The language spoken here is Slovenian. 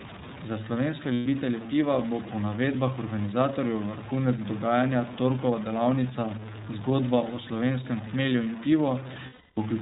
Za slovenske ljubitelje piva bo po navedbah organizatorjev vrhunec dogajanja torkova delavnica Zgodba o slovenskem hmelju in pivu, bo